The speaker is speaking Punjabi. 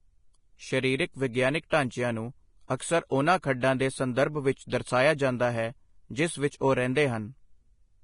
ਸ਼ਰਿਰਿਕ ਵਿਗਿਆਨਕ ਢਾਂਚਿਆਂ ਨੂੰ ਅਕਸਰ ਉਨ੍ਹਾਂ ਖੱਡਾ ਦੇ ਸੰਦਰਭ ਵਿੱਚ ਦਰਸਾਇਆ ਜਾਂਦਾ ਹੈ ਜਿਸ ਵਿੱਚ ਉਹ ਰਹਿੰਦੇ ਹਨ।